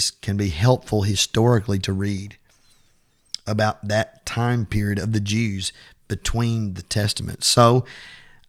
can be helpful historically to read about that time period of the Jews between the Testaments. So,